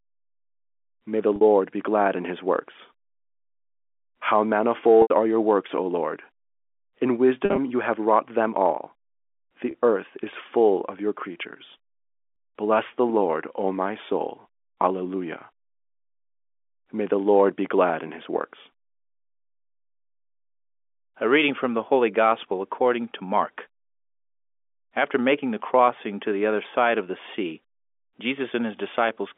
May the Lord be glad in his works. How manifold are your works, O Lord! In wisdom you have wrought them all. The earth is full of your creatures. Bless the Lord, O my soul. Alleluia. May the Lord be glad in his works. A reading from the Holy Gospel according to Mark. After making the crossing to the other side of the sea, Jesus and his disciples